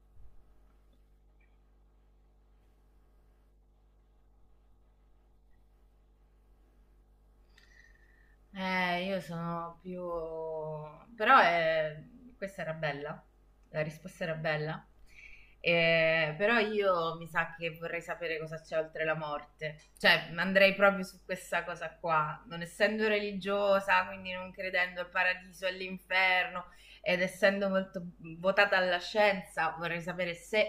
Eh, io sono più però, ehm, questa era bella, la risposta era bella. Ehm, però io mi sa che vorrei sapere cosa c'è oltre la morte. Cioè, andrei proprio su questa cosa qua. Non essendo religiosa, quindi non credendo al paradiso e all'inferno, ed essendo molto votata alla scienza, vorrei sapere se